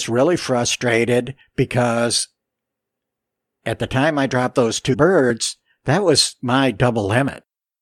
really frustrated because at the time I dropped those two birds, that was my double limit.